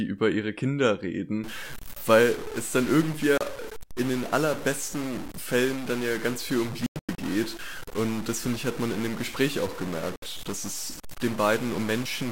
über ihre Kinder reden, weil es dann irgendwie in den allerbesten Fällen dann ja ganz viel um Liebe geht. Und das finde ich, hat man in dem Gespräch auch gemerkt, dass es den beiden um Menschen